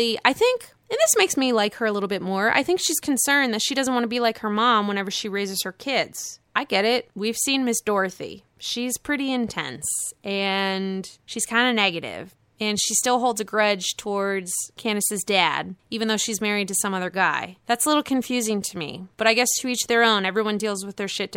I think and this makes me like her a little bit more. I think she's concerned that she doesn't want to be like her mom whenever she raises her kids. I get it. We've seen Miss Dorothy. She's pretty intense and she's kind of negative, and she still holds a grudge towards Candiace's dad, even though she's married to some other guy. That's a little confusing to me, but I guess to each their own. Everyone deals with their shit